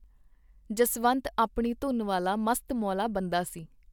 ਜਸਵੰਤ ਆਪਣੀ ਧੁਨ ਵਾਲਾ ਮਸਤ-ਮੌਲਾ ਬੰਦਾ ਸੀ.